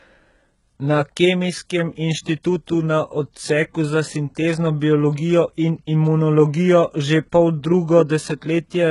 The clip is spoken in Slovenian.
Na Kemijskem inštitutu na Odseku za sintezno biologijo in imunologijo že poldrugo desetletje